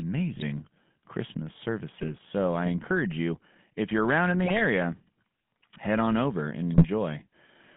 amazing Christmas services. So I encourage you, if you're around in the area, head on over and enjoy.